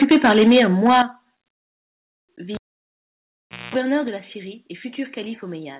occupée par l'émir Mu`âwiya gouverneur de la Syrie et futur calife omeyyade.